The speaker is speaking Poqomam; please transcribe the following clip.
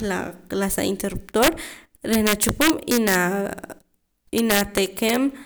la la sa interruptor reh nachupumm y naa y naa takem